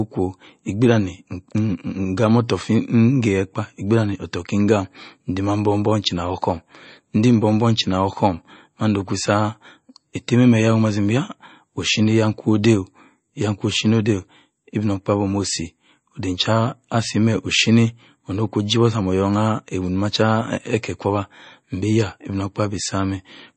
okwu okpei gene ottok ku kam ntim mbok-mbok nchina sabosohm. nditimi mbok-mbok nchina osohm mando sa eteme eyak odiek. beh ochine. ye kwa odeh. obinokpabi ose eden cha asimeh ochine mokwu ujip oyon-otara mah chi eke mbi eya! Obinokpabi sam!